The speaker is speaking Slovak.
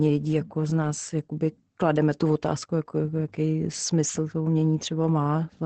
lidí jako z nás jakoby klademe tu otázku, jako, jako, jaký smysl to umění třeba má,